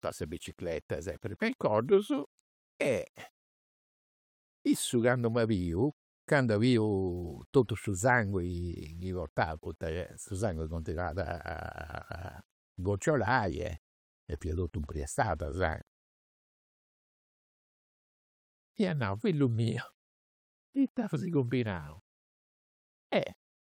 portau sa bicicreta sempri me i' coddus, e issu candu m'at biu, candu at biu totu su sanguini chi portau, poita su sanguini continuat a a gocciolai e fia totu impiastrau de sanguini. Iat nau, fillu miu ita as cumbinau.